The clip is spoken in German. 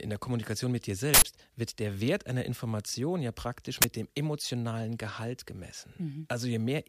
in der Kommunikation mit dir selbst wird der Wert einer Information ja praktisch mit dem emotionalen Gehalt gemessen. Mhm. Also je mehr